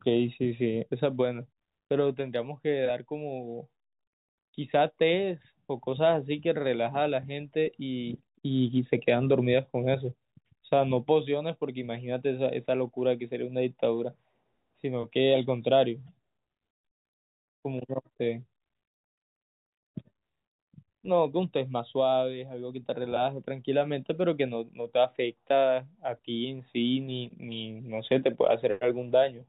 sí, sí, esa es buena. Pero tendríamos que dar como quizás tés o cosas así que relaja a la gente y, y, y se quedan dormidas con eso. O sea, no pociones porque imagínate esa, esa locura que sería una dictadura, sino que al contrario, como un té. No, que un té más suave, es algo que te relaja tranquilamente, pero que no, no te afecta a ti en sí, ni, ni no sé, te puede hacer algún daño.